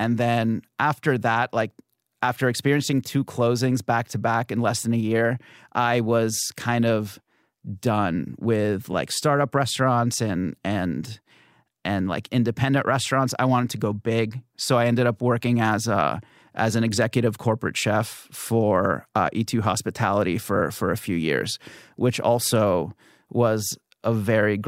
And then after that, like after experiencing two closings back to back in less than a year, I was kind of done with like startup restaurants and and and like independent restaurants. I wanted to go big, so I ended up working as a as an executive corporate chef for uh, E2 Hospitality for for a few years, which also was a very